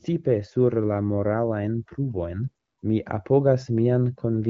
precipe sur la moralajn pruvojn mi apogas mian